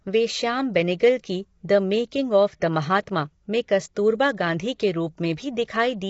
वे श्याम बेनेगल की 'the making of the Mahatma' में कस्तूरबा गांधी के रूप में भी दिखाई